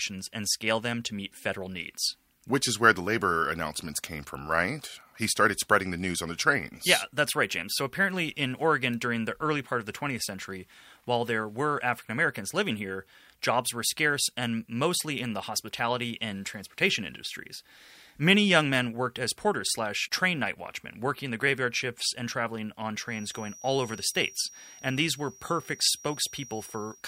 and scale them to meet federal needs. Which is where the labor announcements came from, right? He started spreading the news on the trains. Yeah, that's right, James. So apparently, in Oregon during the early part of the 20th century, while there were African Americans living here, jobs were scarce and mostly in the hospitality and transportation industries. Many young men worked as porters slash train night watchmen, working the graveyard shifts and traveling on trains going all over the states. And these were perfect spokespeople for